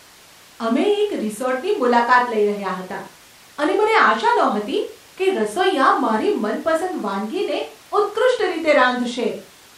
અમે એક રિસોર્ટની મુલાકાત લઈ રહ્યા હતા અને મને આશા નહોતી કે રસોઈયા મારી મનપસંદ વાનગીને ઉત્કૃષ્ટ રીતે રાંધશે.